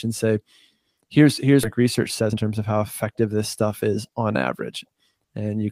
and say, here's here's research says in terms of how effective this stuff is on average and you